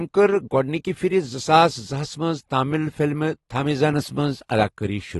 ٕكر گو٘ڈنِكہِ پھِرِزٕ ساس زٕہس منز تامِل فِلمہِ تھامیزانس منز اداكٲری